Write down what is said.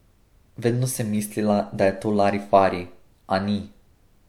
Vedno sem mislila, da je to larifari, a ni.